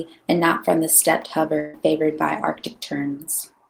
and not from the "stepped-hover" favoured by Arctic terns.